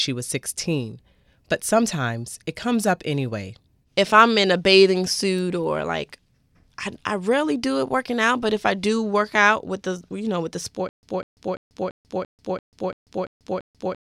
she was 16, but sometimes it comes up anyway. If I'm in a bathing suit or like I, I rarely do it working out, but if I do work out with the you know with the sports